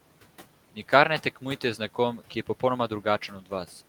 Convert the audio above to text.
Nikar ne tekmujte z nekom, ki je popolnoma drugačen od vas.